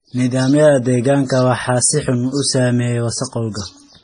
Nidaamyada deegaanka waxaa si xun u saameeya wasakhowga.